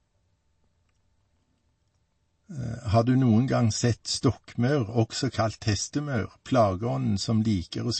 Har du noen gang sett stokkmaur, også kalt hestemaur, plageånden som liker å